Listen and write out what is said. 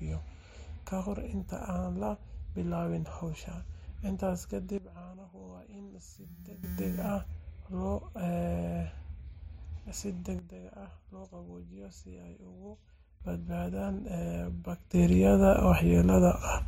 kahor inta aan la bilaabin hawsha. Intaas kadib, caanaha waa in si degdeg ah loo qaboojiyaa si ay uga badbaadaan bakteeriyada waxyeellada leh.